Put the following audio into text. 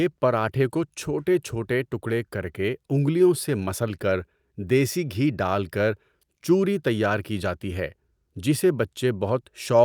پراٹھے کو چھوٹے چھوٹے ٹکڑے کر کے انگلیوں سے مسل کر دیسی گھی ڈال کر چوری تیار کی جاتی ہے جسے بچے بہت شوق